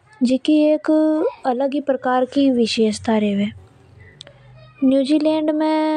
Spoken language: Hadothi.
जीकी एक अलग ही प्रकार की विशेष था रेवे। यहां